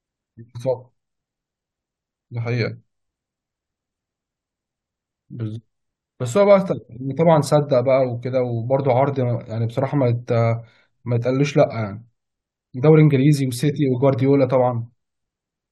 بالظبط ده حقيقة بالظبط بس هو بقى ت- طبعا صدق بقى وكده وبرده عرض يعني بصراحة ما يت... ما يتقالوش لا يعني دوري انجليزي وسيتي وجوارديولا طبعا